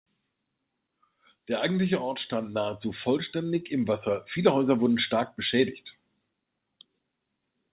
Der eigentliche Ort stand nahezu vollständig im Wasser, viele Häuser wurden stark beschädigt.